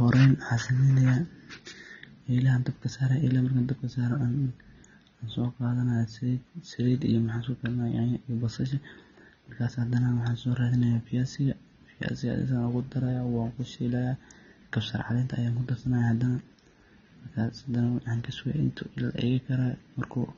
horeyn maxa isleyahay elahaa dabka saraya ,elehaa marka dabka saro aan soqadanaya saliid .saliid iyo maxa isku karinaya yanya iyo baasasha ,markas hadane waxan soradinaya viazi ga .viazi ga aya san ogudaraya wan kushilaya ,kapsar caleenta aya kudarsanaya hadane markas hadane waxan kasugay intu iga karo